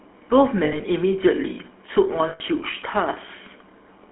both men immediately took on huge tasks